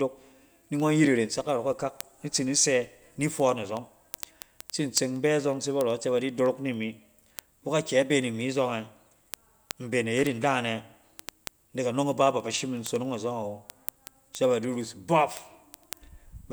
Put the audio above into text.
ni ngɔn yit iren sak arɔ kakak ni tsini sɛ ni fɔɔn azɔng. In tsin tseng in bɛ zɔng se barɔ di dorok ni mi fok akyɛ be nimi zɔng ɛ? Mben e yet inan ɛ? Nek anɔng iba ba ba shim imi nin sonong azɔng awo. Se ba di rus bɔf, ba